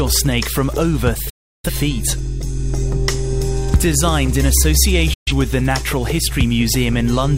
your snake from over 30 feet. Designed in association with the Natural History Museum in